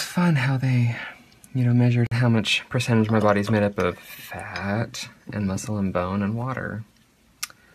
fun how they, you know, measured how much percentage my body's made up of fat and muscle and bone and water.